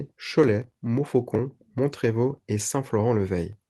Cholet, Montfaucon, Montrevault et Saint-Florent-le-Vieil.